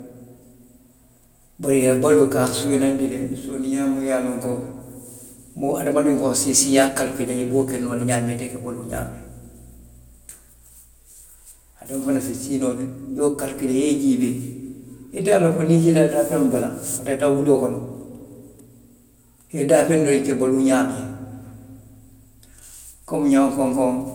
bari i la baluo i ka sooneyaandi le, sooneyaa muŋ ye a loŋ ko moo, hadamadiŋo faŋ se sii i ye a kalikilee i be wo ke noo la ňaamiŋ ite ka baluu wo ňaama aduŋ fanaŋ i se sii noo, doo kalikilee, i ye i jiibee. ite a loŋ na fo niŋ i siita daafeŋo bala, i ye taa wuloo kono, i ye daafeŋolu je i ka baluu ňaamiŋ, komi xankonkoŋo,